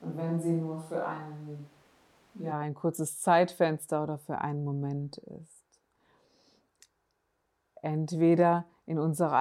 Und wenn sie nur für einen, ja, ein kurzes Zeitfenster oder für einen Moment ist. Entweder in unserer